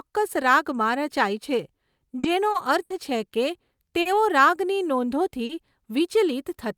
ચોક્કસ રાગમાં રચાય છે, જેનો અર્થ છે કે તેઓ રાગની નોંધોથી વિચલિત થતા